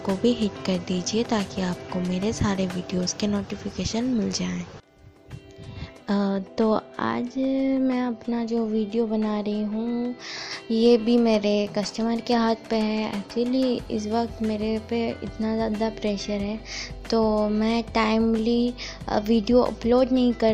को भी हिट कर दीजिए ताकि आपको मेरे सारे वीडियोस के नोटिफिकेशन मिल जाएं तो आज मैं अपना जो वीडियो बना रही हूँ ये भी मेरे कस्टमर के हाथ पे है एक्चुअली इस वक्त मेरे पे इतना ज़्यादा प्रेशर है तो मैं टाइमली वीडियो अपलोड नहीं कर